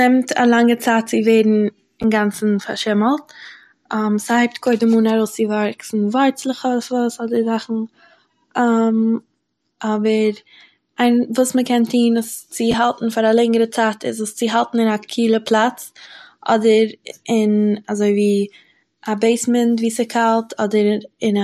נעמט א לאנגע צייט צו ווערן אינגאנצן פארשימלט ס'הייבט קודם אן ארויסצווואקסן ווארצלעך אויף עס אדער זאכן.. אבער, אייין, וואס מ'קען טוהן עס צו האלטן פאר א לענגערע צייט איז עס צו האלטן אין א קילע פלאץ אדער אין אזוי ווי א בעיסמענט ווי ס'קאלט אדער אין